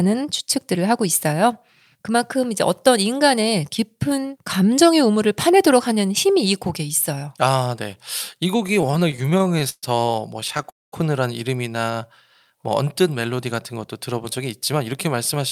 하는 추측들을 하고 있어요. 그만큼 이제 어떤 인간의 깊은 감정의 우물을 파내도록 하는 힘이 이 곡에 있어요. 아, 네. 이 곡이 워낙 유명해서 뭐 샤코느란 이름이나 뭐 언뜻 멜로디 같은 것도 들어본 적이 있지만 이렇게